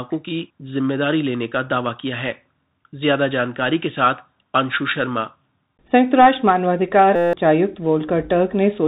धमाकों की जिम्मेदारी लेने का दावा किया है ज्यादा जानकारी के साथ अंशु शर्मा संयुक्त राष्ट्र मानवाधिकार उच्चायुक्त वोल्कर टर्क ने सोशल